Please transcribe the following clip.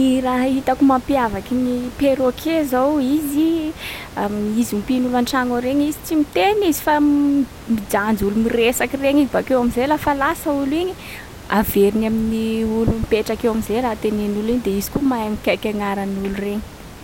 raha hitako mampiavaky gny perroquet zao, izy- izy ompin’olo an-tragno regny izy, tsy miteny izy fa m- mijanjy olo miresaka regny izy. Bakeo am'zay lafa lasa olo igny, averiny amin’ny olo mipetraka eo am'zay raha tenenin’olo iny. De izy koa mahay mikaiky agnaran’olo regny.